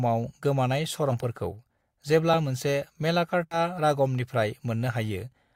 रागमआव गोमानाय स्वरमफोरखौ, जेब्ला मोनसे मेलाकार्ता रागमनिफ्राय मोननो हायो